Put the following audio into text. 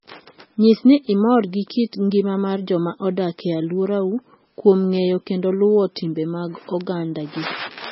Nyis ni imor gi kit ngima mar joma odak e alworau kuom ng'eyo kendo luwo timbe mag ogandagi.